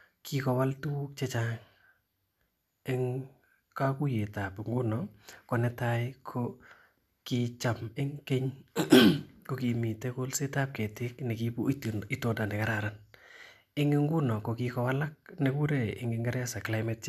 kikowal tukuk chechang eng kakuyetab nguno ko netai ko kicham eng keny ko kimitei kolsetab ketik nekiibu itonda nekararan eng nguno ko kikowalak kikure eng kingeresa climate